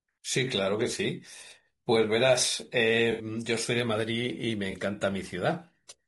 Sí, claro que sí. Pues verás, em, yo soy de Madrid y me encanta mi ciudad.